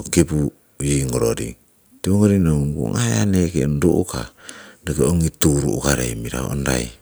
kipu ngororing. Tiwongori nohungong ong yii hiya neki ru'kah ongi tuu ru'karei mirahu ong raisi,